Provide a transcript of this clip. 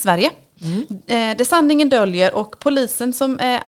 Sverige. Mm. Eh, det sanningen döljer och polisen som är eh,